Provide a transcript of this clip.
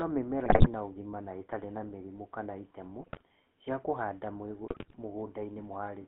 mĩmera ĩna ũgima na ĩtarĩ na mĩrimu kana itemo cia kũhanda mũgũndainĩ mũharĩrie